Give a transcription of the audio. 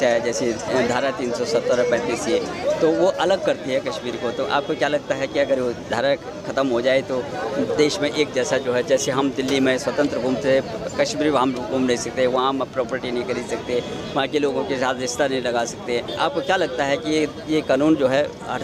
है जैसे धारा तीन सौ सत्तर पैंतीस ये तो वो अलग करती है कश्मीर को तो आपको क्या लगता है कि अगर वो धारा ख़त्म हो जाए तो देश में एक जैसा जो है जैसे हम दिल्ली में स्वतंत्र घूमते कश्मीर वहाँ हम घूम नहीं सकते वहाँ हम प्रॉपर्टी नहीं खरीद सकते वहाँ के लोगों के साथ रिश्ता नहीं लगा सकते आपको क्या लगता है कि ये ये कानून जो है हटना